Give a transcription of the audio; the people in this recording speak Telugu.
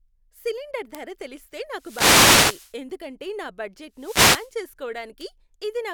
సిలిండర్ ధర తెలిస్తే నాకు బాగుంటుంది ఎందుకంటే నా బడ్జెట్ను ప్లాన్ చేస్కోడానికి ఇది